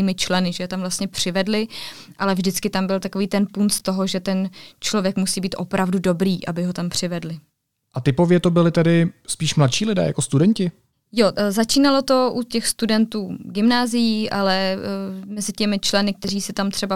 členy, že je tam vlastně přivedli, ale vždycky tam byl takový ten punt z toho, že ten člověk musí být opravdu dobrý, aby ho tam přivedli. A typově to byli tedy spíš mladší lidé, jako studenti? Jo, e, začínalo to u těch studentů gymnázií, ale e, mezi těmi členy, kteří se tam třeba